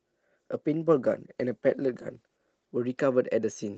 a paintball gun and pellet gun were recovered at the scene